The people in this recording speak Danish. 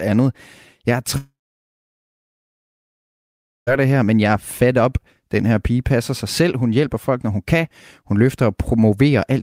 andet. Jeg er træt gøre det her, men jeg er fat op den her pige passer sig selv, hun hjælper folk, når hun kan. Hun løfter og promoverer